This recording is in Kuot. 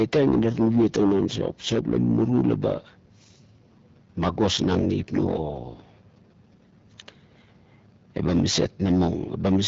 betieng inar nuviet o non sop. Sop la mumuru la ba magosnang neip nuo o. Eba maset namung eba